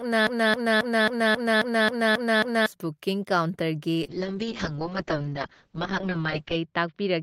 bus booking ꯀꯥꯎꯟꯇꯔꯒꯤ ꯂꯝꯕꯤ ꯍꯪꯕ ꯃꯇꯝꯗ ꯃꯍꯥꯛꯅ ꯃꯥꯏꯀꯩ ꯇꯥꯛꯄꯤꯔꯛꯈꯤꯕ